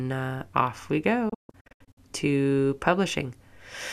uh, off we go to publishing.